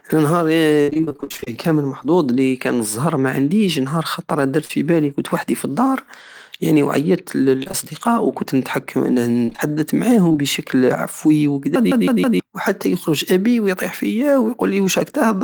انا نهار لي مكنتش فيه كامل محظوظ الي كان الزهر معنديش نهار خطرة درت فيبالي انو كنت وحدي فالدار لانو عيطت للاصدقاء وكنت نتحك- نتحدت معاهم بشكل عفوي وكدا وحتى يخرج ابي ويطيح فيا ويقولي وشراك تهدر